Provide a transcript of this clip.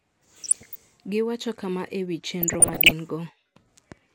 Giwacho kama e wi chenro ma gin-go: